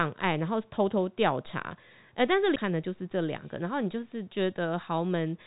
碍，然后偷偷调查。呃，但是看的就是这两个，然后你就是觉得豪门